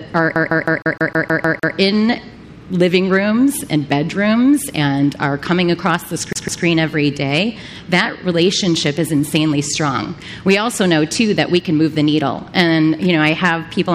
are in living rooms and bedrooms and are coming across the screen every day, that relationship is insanely strong. We also know, too, that we can move the needle. And, you know, I have people